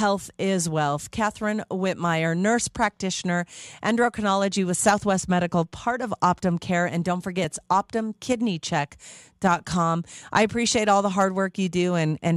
health is wealth. Catherine Whitmire, nurse practitioner, endocrinology with Southwest Medical, part of Optum Care. And don't forget, it's optumkidneycheck.com. I appreciate all the hard work you do and, and